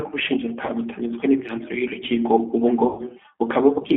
ko ubushinjacyaha butanyuzwe n’imyanzuro y’urukiko, ubu ngo bukaba